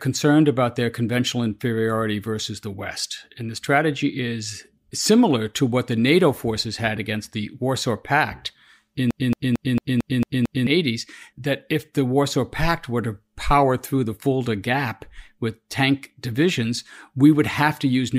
concerned about their conventional inferiority versus the West. And the strategy is similar to what the NATO forces had against the Warsaw Pact in 80s that if the Warsaw Pact were to power through the Fulda Gap with tank divisions, we would have to use